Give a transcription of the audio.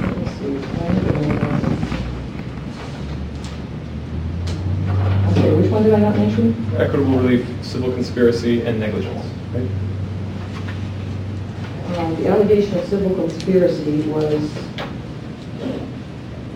Okay, which one did I not mention? Equitable relief, civil conspiracy, and negligence, right? Uh, the allegation of civil conspiracy was